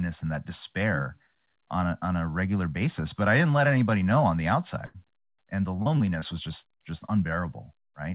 and that despair on a, on a regular basis. But I didn't let anybody know on the outside. And the loneliness was just, just unbearable right?